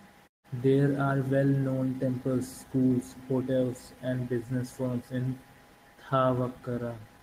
There are well known temples, schools, hotels and business firms in Thavakkara.